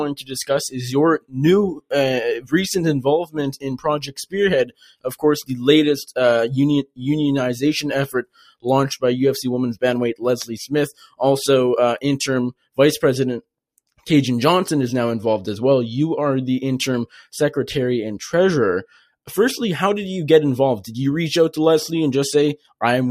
to discuss is your new, uh, recent involvement in Project Spearhead. Of course, the latest uh, union unionization effort launched by UFC women's bantamweight Leslie Smith. Also, uh, interim vice president Kajan Johnson is now involved as well. You are the interim secretary and treasurer firstly, how did you get involved? Did you reach out to Leslie and just say, I am